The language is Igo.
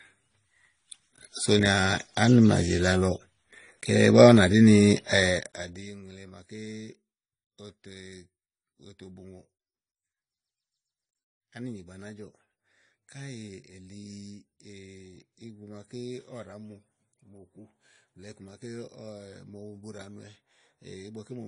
sònìà ánìmàzi ìla lɔ, kele búá ú nà ɖi ni à ɖi ùŋle màaké òtè, òtò bù ùŋòò, ányìgbanà jɔ̀ɔ. Káèè èli iku maké ɔwɔ ɖàá mu mu mò ku blɛ̀ɛ iku maké ɔwɔ mò bu ɖàa nɔ wɛ ígbɔ ké mó